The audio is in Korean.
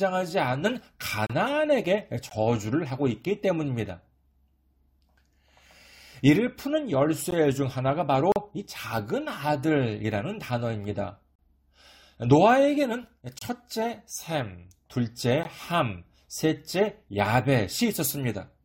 등장하지 않는 가나안에게 저주를 하고 있기 때문입니다. 이를 푸는 열쇠 중 하나가 바로 이 작은 아들이라는 단어입니다. 노아에게는 첫째 샘, 둘째 함, 셋째 야벳이 있었습니다.